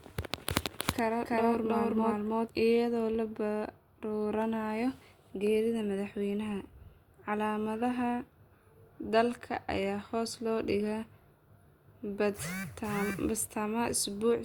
kara dhowr maalmood iyadoo la barooranayo geerida madaxweynaha. Calamada dalka ayaa hoos loo dhigaa badhtamaha usbuuca